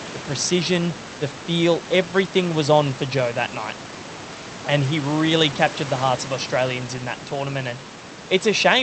the precision, the feel, everything was on for Joe that night. And he really captured the hearts of Australians in that tournament. And it's a shame.